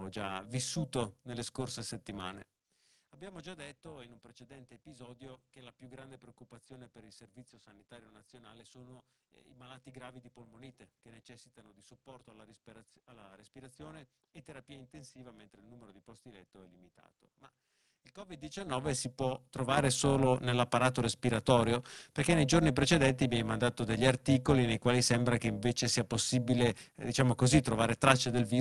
già vissuto nelle scorse settimane. Abbiamo già detto in un precedente episodio che la più grande preoccupazione per il Servizio Sanitario Nazionale sono eh, i malati gravi di polmonite che necessitano di supporto alla, respiraz- alla respirazione e terapia intensiva mentre il numero di posti letto è limitato. Ma il Covid-19 si può trovare solo nell'apparato respiratorio perché nei giorni precedenti mi hai mandato degli articoli nei quali sembra che invece sia possibile, eh, diciamo così, trovare tracce del